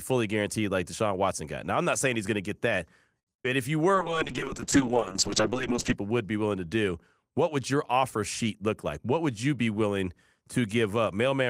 fully guaranteed like Deshaun Watson got. Now I'm not saying he's going to get that. But if you were willing to give up the two ones, which I believe most people would be willing to do, what would your offer sheet look like? What would you be willing to give up. Mailman